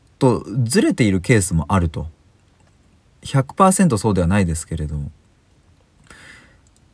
とずれているケースもあると100%そうではないですけれども